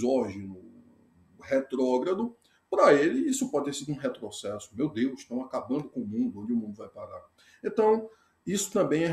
misógino, retrógrado, para ele, isso pode ter sido um retrocesso. Meu Deus, estão acabando com o mundo, onde o mundo vai parar. Então, isso também é